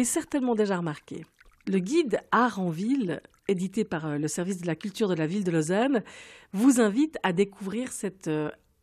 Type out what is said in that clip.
certainement déjà remarquées. Le guide Art en ville, édité par euh, le service de la culture de la ville de Lausanne, vous invite à découvrir cette euh,